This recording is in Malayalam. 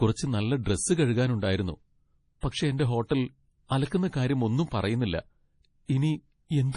കുറച്ച് നല്ല ഡ്രസ്സ് കഴുകാനുണ്ടായിരുന്നു, പക്ഷേ എന്റെ ഹോട്ടൽ അലക്കുന്ന കാര്യം ഒന്നും പറയുന്നില്ല, ഇനി എന്ത്